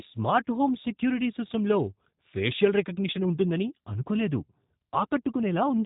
Smart home security సిస్టమ్లో facial recognition ఉంటుందని అనుకోలేదు. ఆకట్టుకునేలా ఉంది!